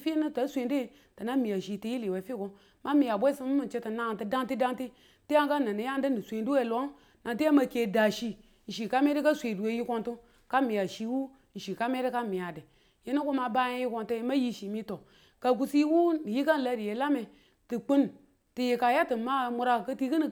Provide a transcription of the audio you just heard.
finu ta swende tinang miya chi tiyili we fiko, mang miya bwesimu min chitu nangintu dangti dangti tiyangu n nin m yandu nin swendu we yiko tongu ka miya chi wu n chi ka miyade yinu ko ma bange yiko ma yichi mi ka kiswewu min yikan ladi a lame ti kun ti yika yati ma muraki n ti kini